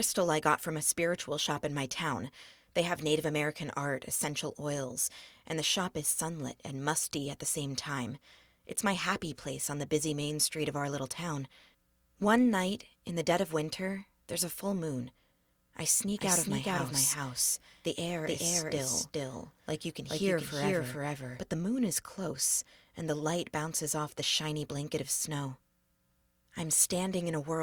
crystal I got from a spiritual shop in my town. They have Native American art, essential oils, and the shop is sunlit and musty at the same time. It's my happy place on the busy main street of our little town. One night, in the dead of winter, there's a full moon. I sneak out of my house. The air is still, like you can hear forever, but the moon is close and the light bounces off the shiny blanket of snow. I'm standing in a